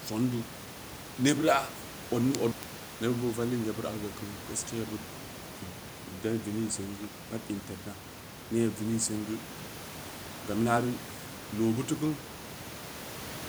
soondu, neb la odnu odni vwneɓ oo valling yeɓɓid aɓube kunu gaskiya idayi vinin songu paa tednna, nee vimn sengu gam ina re lo butu kun,